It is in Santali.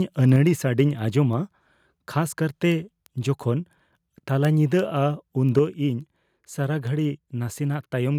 ᱟᱹᱱᱟᱹᱲᱤ ᱥᱟᱰᱮᱧ ᱟᱸᱡᱚᱢᱟ, ᱠᱷᱟᱥ ᱠᱟᱨᱛᱮ ᱡᱚᱠᱷᱚᱱ ᱛᱟᱞᱟᱧᱤᱫᱟᱜᱼᱟ ᱩᱱᱫᱚ ᱤᱧ ᱥᱟᱲᱟᱜᱷᱟᱹᱲᱤ ᱱᱟᱥᱮᱱᱟᱜ ᱛᱟᱭᱚᱢ